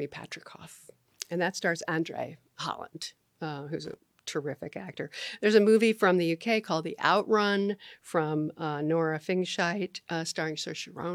Patricof. And that stars Andre Holland, uh, who's a terrific actor. There's a movie from the UK called The Outrun from uh, Nora Fingscheidt, uh, starring Saoirse